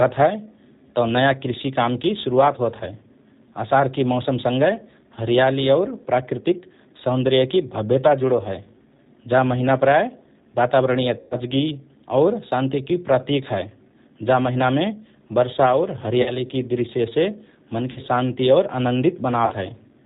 भरत हए तओ नया कृषि कामकि शुरुवात होत हए । असारकि मौसमसँगए हरियाली और प्राकृतिक सौंदर्यकि भव्यता जुडो हए । जा महिना प्रायः वातावरणीय ताजगी और शान्तिकि प्रतिक हए । जा महिनामे वर्षा और हरियालीकि दृश्यसे मनके शान्ति और आनन्दित बनात हए ।